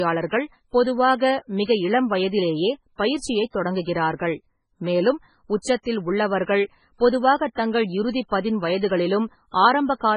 பயிற்சியாளர்கள் பொதுவாக மிக இளம் வயதிலேயே பயிற்சியைத் தொடங்குகிறார்கள், மேலும் உச்சத்தில் உள்ளவர்கள் பொதுவாக தங்கள் இறுதி பதின் வயதுகளிலும் ஆரம்ப கால